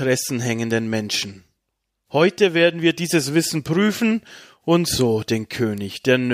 hängenden Menschen. Heute werden wir dieses Wissen prüfen und so den König der